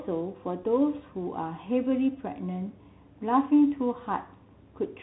also for those who are heavily pregnant laughing too hard could